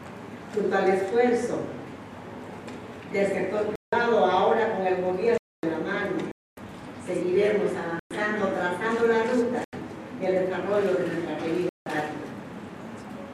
Junto al esfuerzo del sector privado, ahora con el gobierno de la mano, seguiremos avanzando, trazando la ruta del desarrollo de nuestra querida patria.